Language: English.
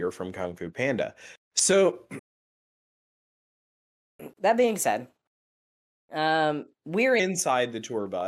from Kung Fu Panda. So, that being said, um, we're inside the tour bus